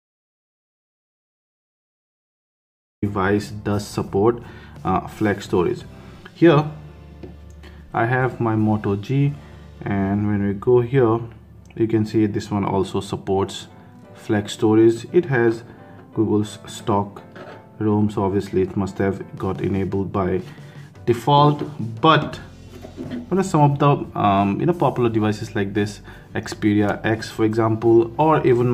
device does support uh, flex storage here I have my Moto G and when we go here you can see this one also supports flex storage it has google's stock so obviously it must have got enabled by default but what are some of the um, you know popular devices like this Xperia X for example or even